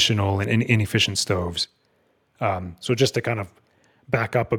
traditional and in- inefficient stoves. Um, so just to kind of back up a